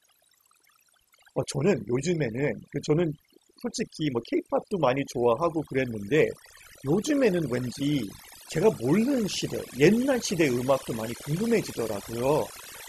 어, 저는 요즘에는 그 저는 솔직히 뭐 케이팝도 많이 좋아하고 그랬는데 요즘에는 왠지 제가 모르는 시대, 옛날 시대 음악도 많이 궁금해지더라고요.